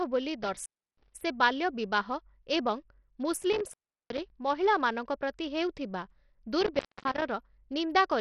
ବୋଲି ସେ ବାଲ୍ୟ ବିବାହ ଏବଂ ମୁସଲିମ ମହିଳାମାନଙ୍କ ପ୍ରତି ହେଉଥିବା ନିନ୍ଦା